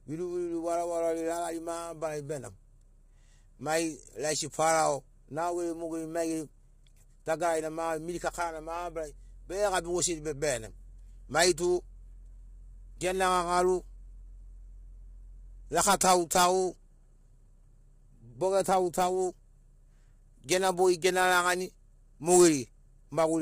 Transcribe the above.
viruviruri varovarori lalari mabarari bena mai laisi farao nao geri mo geri mai geri dagara na mirika kara na mabarari bege gabi gosiri be benam mai tu gena gagaru laka taguitagui boga taguitagui gena bogi gena lagani mo geri maguri